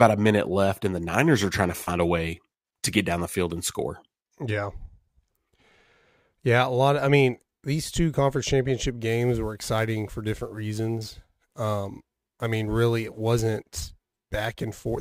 about a minute left, and the Niners are trying to find a way to get down the field and score. Yeah, yeah, a lot. Of, I mean, these two conference championship games were exciting for different reasons. Um, I mean, really, it wasn't back and forth.